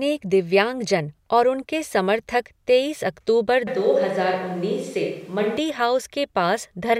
अनेक दिव्यांगजन और उनके समर्थक तेईस अक्तूबर दो हजार उन्नीस से मंडी हाउस के पास